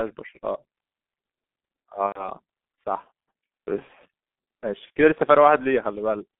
بشر اه اه صح ماشي كده لسه فرق واحد ليا خلي بالك